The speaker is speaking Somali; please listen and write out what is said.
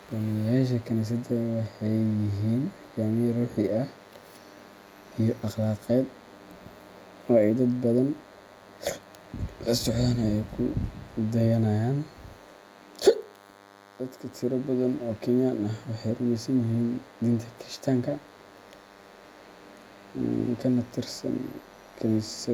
kaniisadaha waxay yihiin hogaamiye ruuxi ah iyo akhlaaqeed oo ay dad badan la socdaan oo ay ku dayanayaan. Dadka tiro badan oo Kenyan ah waxay rumeysan yihiin diinta Kirishtaanka, kana tirsan kaniisadaha